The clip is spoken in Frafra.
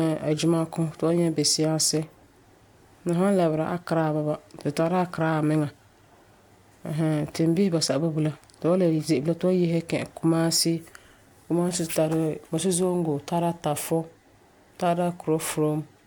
Ajumako tu wan nyɛ Bisiase. Tu san lɛbera Accra bɔba tu tari Accra miŋa ɛɛn hɛɛn. Timbibesi basɛba boi bilam. Tu san le ze'ele tu wan yese kɛ̃ Kumasi Kumasi tu tari Moshie Zongo, tu tari Tafo tara Krofrom,